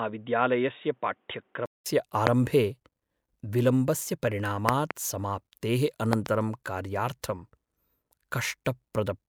महाविद्यालयस्य पाठ्यक्रमस्य आरम्भे विलम्बस्य परिणामात् समाप्तेः अनन्तरं कार्यार्थं कष्टप्रदप्रतीक्षा